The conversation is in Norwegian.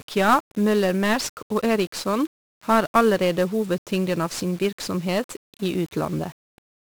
Nokia, Møller-Mærsk og Ericsson har allerede hovedtyngden av sin virksomhet i utlandet.